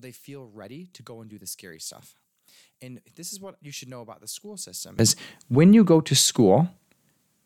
they feel ready to go and do the scary stuff. And this is what you should know about the school system is when you go to school